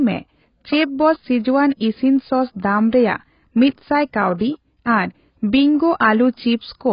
ᱢᱮ ᱪᱮᱯᱷᱵᱚᱥᱥ ᱥᱠᱤᱡᱣᱟᱱ ᱤᱥᱤᱱ ᱥᱚᱥ ᱫᱟᱢ ᱨᱮᱭᱟᱜ ᱢᱤᱛᱥᱟᱭ ᱠᱟᱹᱣᱰᱤ ᱟᱨ ᱵᱤᱝᱜᱳ ᱟᱹᱞᱩ ᱪᱤᱯᱥ ᱠᱩ